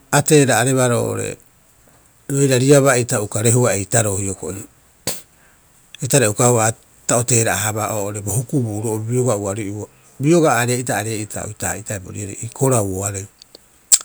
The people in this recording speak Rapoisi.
ateera'arebaa roo'ore roirariabaa ita ukarehua eitaroo hioko'i, itare ukarehua ta o teera'a- haabaa oo'ore bo hukubuuro'obi biogaa uari, ua biogaa aree'ita aree'ita, oitaa'ita haia bo riari ii koraooarei.